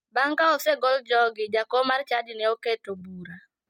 Bang' ka osegol jogi, jakom mar chadi ne oketo bura.